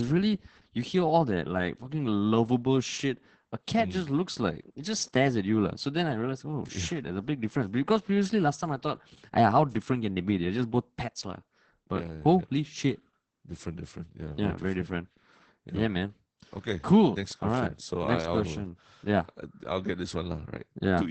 really, you hear all that, like, fucking lovable shit. A cat mm. just looks like, it just stares at you. Like. So then I realized, oh yeah. shit, there's a big difference. Because previously, last time I thought, how different can they be? They're just both pets. Like. But yeah, yeah, holy shit. Different, different. Yeah, very, different. Very different. Yeah. man. Okay. Cool. Next question. All right. So next I, question. I'll, yeah. I'll get this one lah, right? Yeah. To